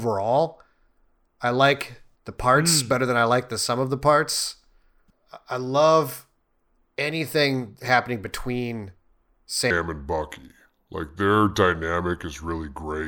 overall. I like the parts mm. better than I like the sum of the parts. I love anything happening between Sam and Bucky. Like their dynamic is really great.